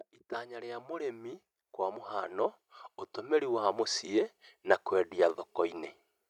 itanya rĩa ũrĩmi kwa mũhiano, ũtũmĩri wa mũcii na kũendia thoko-inĩ.